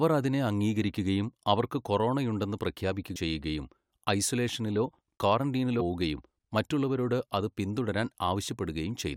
അവർ അതിനെ അംഗീകരിക്കുകയും അവർക്ക് കൊറോണയുണ്ടെന്ന് പ്രഖ്യാപിക്കുകയും ചെയ്യുകയും, ഐസലോഷനിലോ, ക്വാറന്റീനിലോ പോകുകയും മറ്റുള്ളവരോട് അത് പിന്തുടരാൻ ആവശ്യപ്പെടുകയും ചെയ്തു.